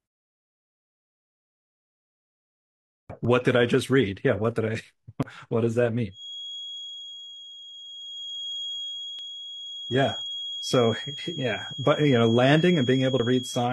what did I just read? Yeah, what did I what does that mean? Yeah. So yeah, but you know, landing and being able to read signs,